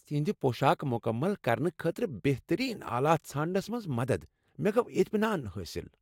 تِہنٛدِ پوشاک مکمل کرنہٕ خٲطرٕ بہترین آلات ژھانڈنس منٛز مدتھ، مےٚ گوو اطمِنان محسوس۔